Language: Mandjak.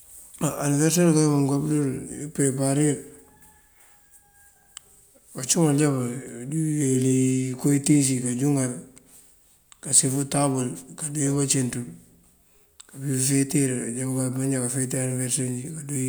Á aniberëser mon key këma pëndoo dël këpëpëreparir. Bacumal ajá dí weli inko intíis iyí kanjúŋar kacef untabël kandúu wí bancínţ ţul bí fetir, yunk dunjá bufetir aniberëser njí. Kando